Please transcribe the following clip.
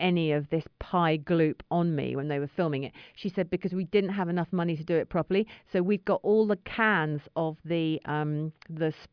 any of this pie gloop on me when they were filming it." She said because we didn't have enough enough money to do it properly. So we've got all the cans of the um, the